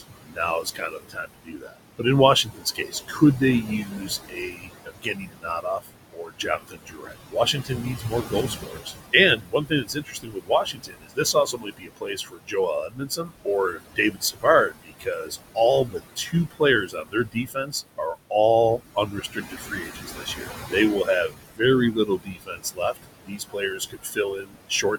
now is kind of the time to do that. But in Washington's case, could they use a Evgenii Dadonov? or Jonathan Drouin. Washington needs more goal scorers. And one thing that's interesting with Washington is this also might be a place for Joel Edmundson or David Savard because all but two players on their defense are all unrestricted free agents this year. They will have very little defense left. These players could fill in short